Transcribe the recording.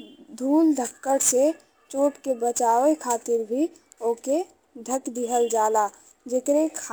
धूल धकड़ से चोट के बचावे खातिर भी ओके ढकी दिहल जाला। जेकरे